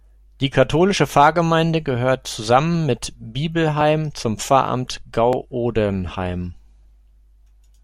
Die katholische Pfarrgemeinde gehört zusammen mit Biebelnheim zum Pfarramt Gau-Odernheim.